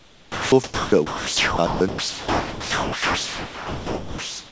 featured gardens